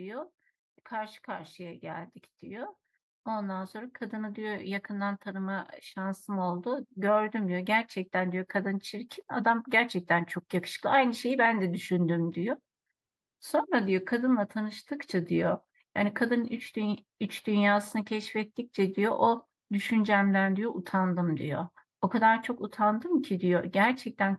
diyor karşı karşıya geldik diyor. Ondan sonra kadını diyor yakından tanıma şansım oldu. Gördüm diyor gerçekten diyor kadın çirkin adam gerçekten çok yakışıklı. Aynı şeyi ben de düşündüm diyor. Sonra diyor kadınla tanıştıkça diyor yani kadının üç, dü- üç dünyasını keşfettikçe diyor o düşüncemden diyor utandım diyor. O kadar çok utandım ki diyor gerçekten